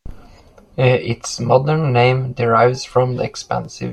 Its modern name derives from the expansive